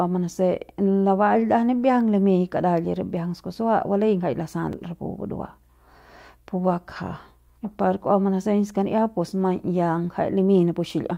manasei labail ndajap nimbiajang limiñ kara li rimbiajang skusua balei bgjai rasal rapu burua pu bakja par kua manaseiñ skan'ia pus maiñ ya ngjai limiñ napu xil'iajat